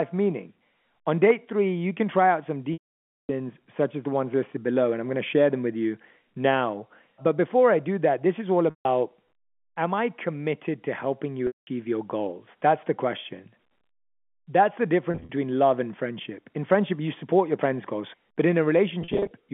life meaning. On date three, you can try out some deeper questions, such as the ones listed below, and I'm going to share them with you now. But before I do that, this is all about Am I committed to helping you achieve your goals? That's the question. That's the difference between love and friendship. In friendship, you support your friend's goals, but in a relationship,